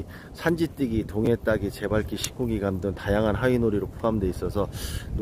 산지뛰기, 동해따기, 재발기, 식구기감 등 다양한 하위놀이로 포함되어 있어서